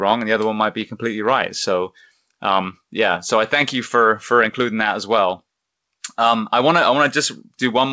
wrong and the other one might be completely right. So, um, yeah. So I thank you for for including that as well. Um, I want to I want to just do one